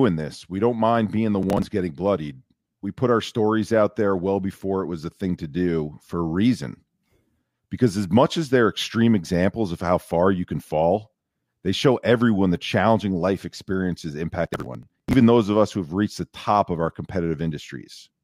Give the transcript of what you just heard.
this. We don't mind being the ones getting bloodied. We put our stories out there well before it was a thing to do for a reason. Because as much as they're extreme examples of how far you can fall, they show everyone the challenging life experiences impact everyone even those of us who've reached the top of our competitive industries.